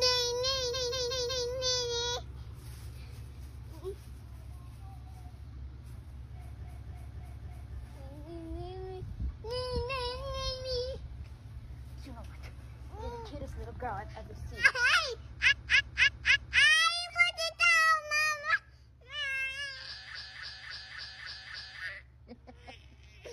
cutest little girl I've ever seen.